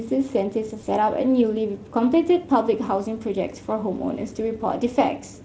services centres set up at newly completed public housing projects for home owners to report defects